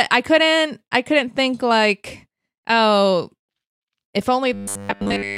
i couldn't i couldn't think like oh if only this had happened later because